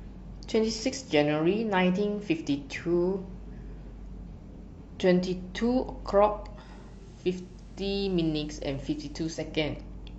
twenty six January nineteen fifty two twenty two o'clock fifty minutes and fifty two Seconds